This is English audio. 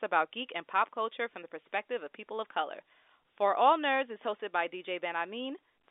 about geek and pop culture from the perspective of people of color. For All Nerds is hosted by DJ Ben Amin,